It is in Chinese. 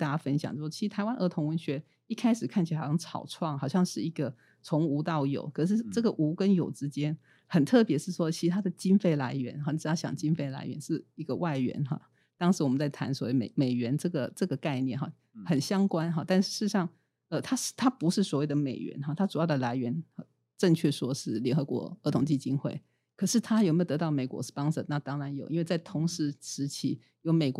大家分享，说其实台湾儿童文学一开始看起来好像草创，好像是一个从无到有，可是这个无跟有之间，很特别是说其实它的经费来源，哈，你只要想经费来源是一个外援，哈，当时我们在谈所谓美美元这个这个概念，哈，很相关，哈，但事实上，呃，它是它不是所谓的美元，哈，它主要的来源。正确说是联合国儿童基金会，可是他有没有得到美国 sponsor？那当然有，因为在同时时期有美国